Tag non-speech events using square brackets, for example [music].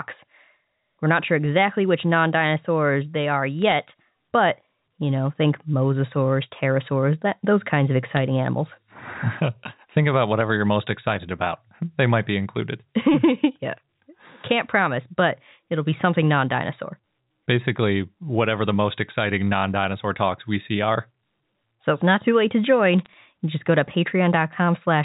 talks. We're not sure exactly which non dinosaurs they are yet, but, you know, think mosasaurs, pterosaurs, that, those kinds of exciting animals. [laughs] think about whatever you're most excited about. [laughs] They might be included. [laughs] yeah. Can't promise, but it'll be something non dinosaur. Basically, whatever the most exciting non dinosaur talks we see are. So it's not too late to join. You just go to patreon.com slash